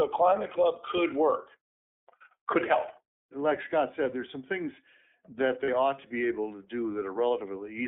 climate club could work, could help. Like Scott said, there's some things that they ought to be able to do that are relatively